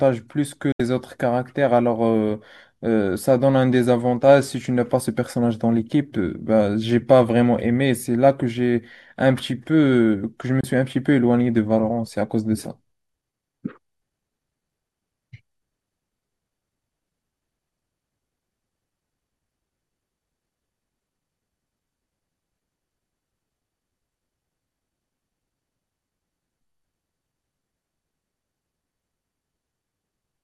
plus que les autres caractères. Alors euh, euh, ça donne un désavantage si tu n'as pas ce personnage dans l'équipe. euh, bah, j'ai pas vraiment aimé. C'est là que j'ai un petit peu euh, que je me suis un petit peu éloigné de Valorant. C'est à cause de ça.